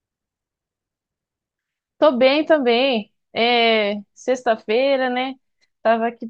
Tô bem também. É sexta-feira, né? Tava aqui